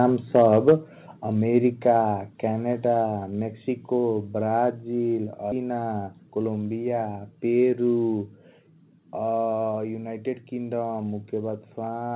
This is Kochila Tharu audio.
नाम सब America, Canada, Mexico, Brazil, Argentina, Colombia, Peru, United kingdom,